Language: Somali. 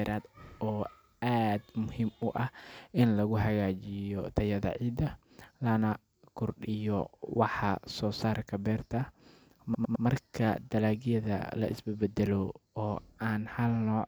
beerad oo aad muhim u ah in lagu hagaajiyo tayada ciida lana kordhiyo waxsoosarka beerta. Marka daraagyada lais badbadalo oo aan hal nooc